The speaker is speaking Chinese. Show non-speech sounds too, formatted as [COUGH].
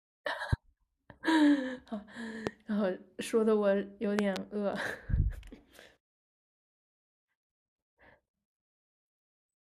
[LAUGHS] 啊，然后说的我有点饿。[LAUGHS]